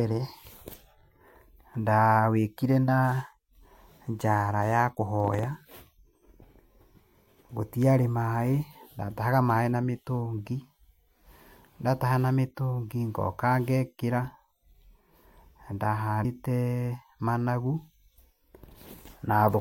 mbere ndawĩkire na njaara ya kũhoya. Gũtiarĩ maĩ, ndatahaga maĩ na mĩtũngi. Ndataha na mĩtũngi, ngoka ngekĩra. Ndahandĩte managu, na